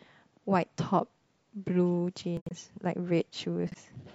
white top blue jeans like red shoes